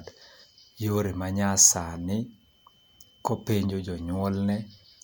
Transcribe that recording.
yore ma nya sani, kopenjo jonyuolne,